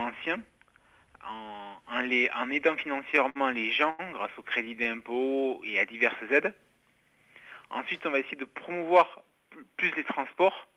anciens en, aidant financièrement les gens grâce au crédit d'impôt et à diverses aides. Ensuite, on va essayer de promouvoir plus les transports,